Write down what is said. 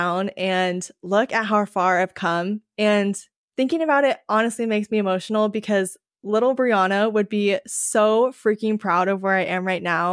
down and look at how far I've come. And thinking about it honestly makes me emotional because little Brianna would be so freaking proud of where I am right now.